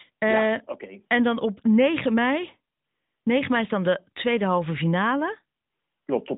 ja, oké. En dan op 9 mei 9 mei is dan de tweede halve finale. Klopt, op